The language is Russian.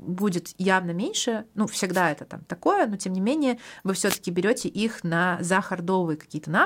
будет явно меньше, ну, всегда это там такое, но тем не менее вы все таки берете их на захардовые какие-то